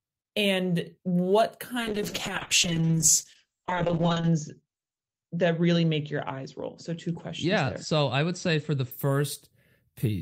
and what kind of captions are the ones that really make your eyes roll so two questions yeah there. so i would say for the first